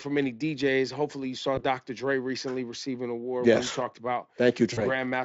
for many DJs. Hopefully, you saw Dr. Dre recently receiving an award. Yes. We talked about thank you, Dre. Grandmaster